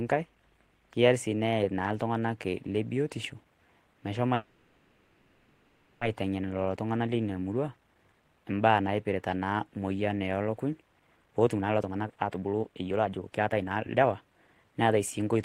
Ngae keyiari sii naa neyai iltung'anak le biotisho meshomo aiteng'en iltung'anak leina murua impaa naipirta naa moyian oolukuny pootum naa lelo tung'anak aatubulu ajo keetai naa ilewe neetai sii inkoitoi